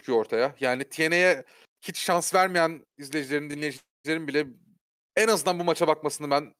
çıkıyor ortaya. Yani TNA'ye hiç şans vermeyen izleyicilerin, dinleyicilerin bile en azından bu maça bakmasını ben